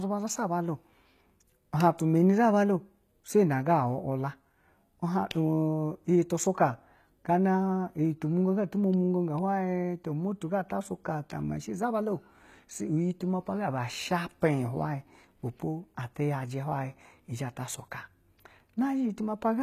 azuba zabala hwatu meni zaba la o seyi na ga u wu uwe la ɛ hwa u iyiga ɛti suka ga to mugogohwayi to mo tu go oto mogogo hwayi zaba ta mashine zaba la iyi timapa ga ibe shepi hwayi ibepo ati yaji uu hwayi ibepo ati yaji un hwayi ibepo a ta suka, nazhi iyi timapa